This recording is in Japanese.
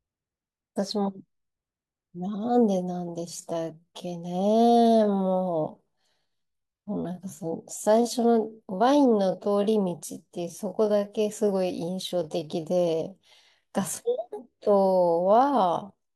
私も、なんでなんでしたっけね。もう、もうなんかその最初のワインの通り道ってそこだけすごい印象的で、がその後は、